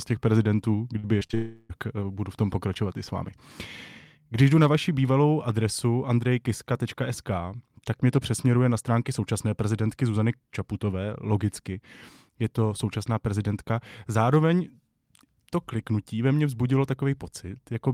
z těch prezidentů, kdyby ještě tak eh, budu v tom pokračovat i s vámi. Když jdu na vaši bývalou adresu andrejkiska.sk, tak mě to přesměruje na stránky současné prezidentky Zuzany Čaputové, logicky. Je to současná prezidentka. Zároveň to kliknutí ve mně vzbudilo takový pocit, jako